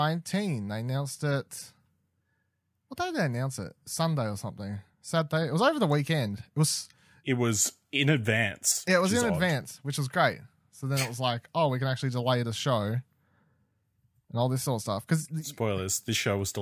They announced it. What day did they announce it? Sunday or something. Sad day. It was over the weekend. It was. It was in advance. Yeah, it was in odd. advance, which was great. So then it was like, oh, we can actually delay the show, and all this sort of stuff. Because spoilers, this show was